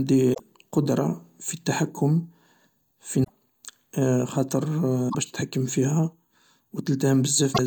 عندي القدرة في التحكم في خاطر باش تتحكم فيها و تلتهم بزاف منازل